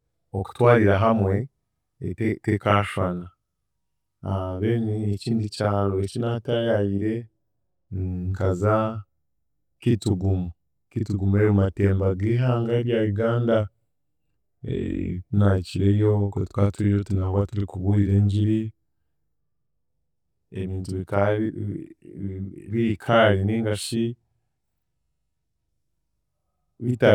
okutwarira hamwe te- te- tekaashwana then ekindi kyaro ekinaataayayire nkaza Kitugumu Kitugumu eri mumatemba g’ihanga rya Uganda kunaahikireyo okwe tukaturiyo nangwa turikuburira engiri ebintu bika bi- bi- birikaari ningashi bitara